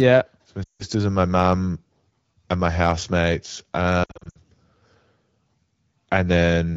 yeah. So my sisters and my mum and my housemates. Um, and then